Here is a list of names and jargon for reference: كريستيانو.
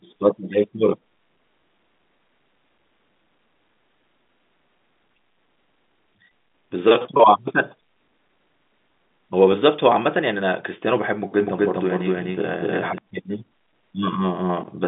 صفات لعيب كورة بالظبط هو عامة هو بالظبط هو عامة يعني انا كريستيانو بحبه جدا برضو يعني ب- للحق يعني اه اه آه.